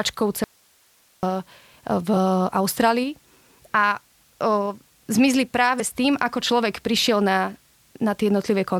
vačkovce v Austrálii a o, zmizli práve s tým, ako človek prišiel na, na tie jednotlivé